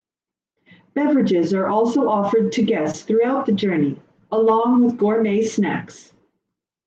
Beverages are also offered to guests throughout the journey, along with gourmet snacks.